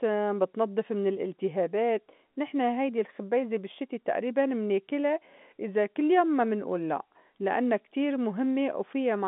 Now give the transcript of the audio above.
بتنضّف من الألتِهابات، نحن هيدي الخبّيزة بالشّتي تئريباً مناكلا إذا كل يوم ما منئول لا لإنّا كتير مُهِمّة وفيّا